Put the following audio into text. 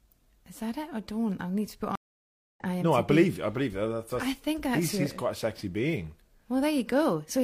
Is that it? I don't. i need to put No, I believe. I believe that. That's, that's, I think that's he's, he's quite a sexy being. Well, there you go. So